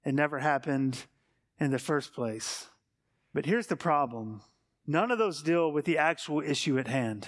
it never happened in the first place. But here's the problem none of those deal with the actual issue at hand.